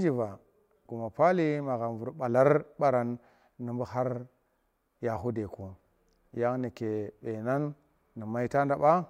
jiva, guma pali magham vur balar baran nu bu khor yahukudeku yang nuke be nang nu maita da ku ba,